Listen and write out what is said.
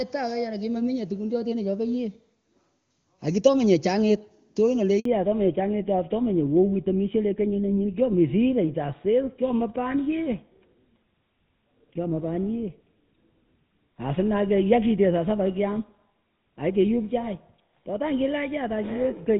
tagh wechara kimeminyeh tkwun chotenah chopanye akitomenye changit tyonahleh yeh atoh tomenyeh changit atohmenyeh wowit omishah leh kanyinih kyomishish rektan asis kyomoh pan yeh kyomo pan- yeh asnah keyech kiteh saa saba kyam akikeyup chai totanah kila achah tahkileh